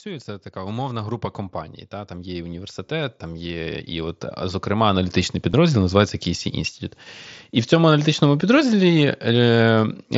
це така умовна група компаній. Та? Там є і університет, там є і, от, зокрема, аналітичний підрозділ, називається Кейсі Institute. І в цьому аналітичному підрозділі